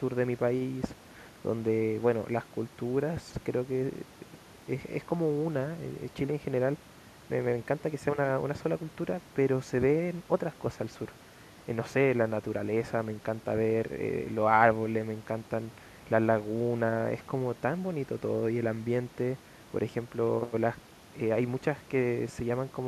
sur de mi país, donde, bueno, las culturas creo que es, es como una, eh, Chile en general, me, me encanta que sea una, una sola cultura, pero se ven otras cosas al sur. Eh, no sé, la naturaleza, me encanta ver eh, los árboles, me encantan las lagunas, es como tan bonito todo y el ambiente, por ejemplo, las, eh, hay muchas que se llaman como